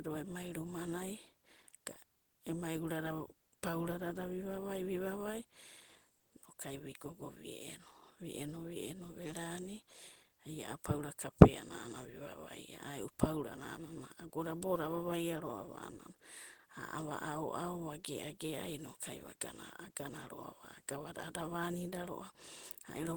emai rumana, emai urada pauradada vi'vavai vi'vavai, inokai vi'gogo vi'eno, vi'eno vi'eno verani, ai a'a paura kapeana vi vavaia, a'a e'u paurana a'ana agoda baidada avavaiaroava a'anana, va'ao'ao, va'gea'gea inokuai vagana roa, gavada a'ada avani roava, aero